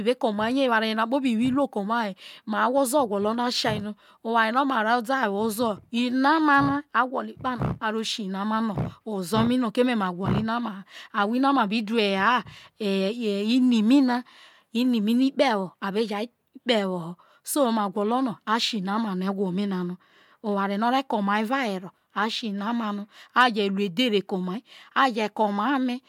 kpobi ma ahwo ozoro ma gwolo no̱ a sano ke oma inama ma gwolo no a si inama no ewho ma na no a bi du ini ma no a ke omia ame